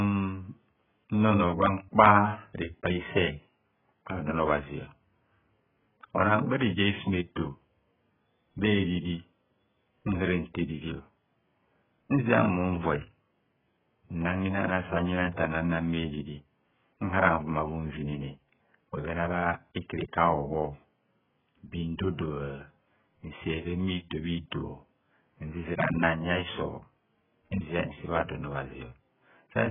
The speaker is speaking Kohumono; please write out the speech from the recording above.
Anum nna onor gwo kpa rekpa hise bha don obhazio onan bhareje a'hifume to bha eriri nhara nte eririo nzia mmun voi nzia mmun voi nna hinana sanyina ntana nna bha eririo. Nhara nvuavum mvinene bhoven ara ikarika obho bhin do doa nse bheven bhito bhito nzizira nna ya hiso nzia nse bha don obhazio, san